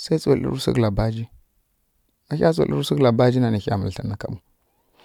se tsu dlǝrǝmwsi kǝla baji ma ɦa tsu dlǝri wsi kǝla bajina nǝ hya mǝlǝ tlǝnǝ nǝ kaɓo